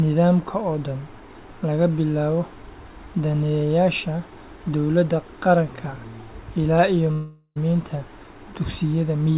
nidaamka oo dhan, laga bilaabo daneeyayaasha dawladda qaranka ilaa iyo macalimiinta dugsiyada